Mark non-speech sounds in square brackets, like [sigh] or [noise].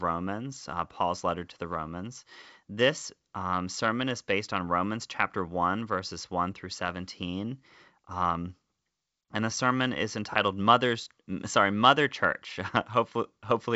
Romans, uh, Paul's letter to the Romans. This um, sermon is based on Romans chapter 1, verses 1 through 17. Um, and the sermon is entitled Mother's, sorry, Mother Church, [laughs] hopefully, hopefully